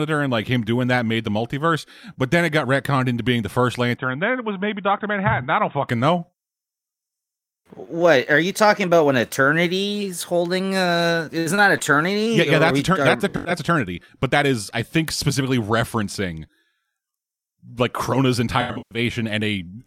Monitor and like him doing that made the multiverse, but then it got retconned into being the first Lantern, and then it was maybe Doctor Manhattan. I don't fucking know. What are you talking about? When Eternity's holding, uh, isn't that Eternity? Yeah, yeah, that's, we, etern- are- that's, etern- that's Eternity, but that is, I think, specifically referencing like Krona's entire motivation and a